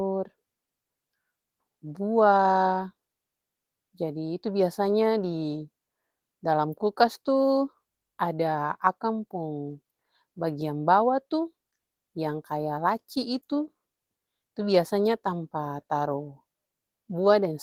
buah, jadi itu biasanya didalam kulkas tuh ada akang pung bagiang bawa tuh yang kaya laci itu, itu biasanya tampa taru bua deng